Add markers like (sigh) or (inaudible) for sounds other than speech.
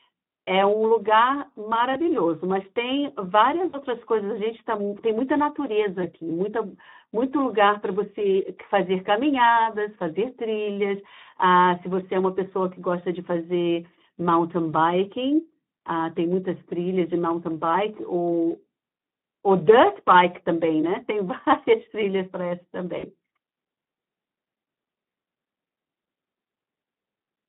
é um lugar maravilhoso. Mas tem várias outras coisas. A gente tá, mu- tem muita natureza aqui, muita, muito lugar para você fazer caminhadas, fazer trilhas. Ah, se você é uma pessoa que gosta de fazer mountain biking, ah, tem muitas trilhas de mountain bike ou, ou dirt bike também, né? Tem várias (laughs) trilhas para essa também.